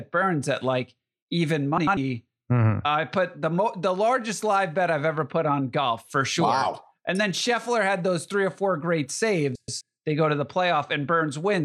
Burns at like even money. Mm-hmm. I put the mo- the largest live bet I've ever put on golf for sure. Wow. And then Scheffler had those three or four great saves they go to the playoff and Burns wins.